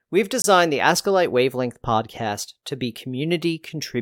We've designed the ASCILITE Wavelength podcast to be community contributed.